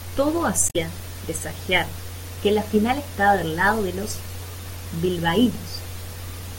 Todo hacía presagiar que la final estaba del lado de los bilbaínos.